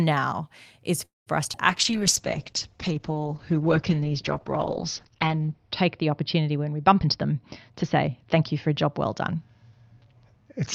now, is for us to actually respect people who work in these job roles and take the opportunity when we bump into them to say, thank you for a job well done. It's